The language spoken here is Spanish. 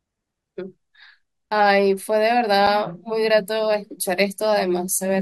Ay, fue de verdad muy grato escuchar esto, además saber